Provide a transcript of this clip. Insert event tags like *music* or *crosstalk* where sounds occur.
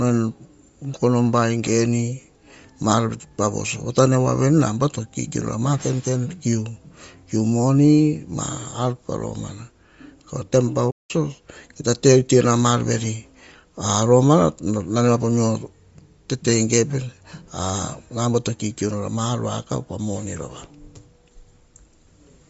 eni gono bai ge e eni ma ar pa voso. Vatane vaveni nabana to kikiu nor ama kain kain, kiu moni ma ar pa romana po taim pa voso, ta te itoi na ma ar veri. A romana nara nare ma po meo kain tete geve, *hesitation* nabana to kikiu noi a ma ar vakav pa moni rova.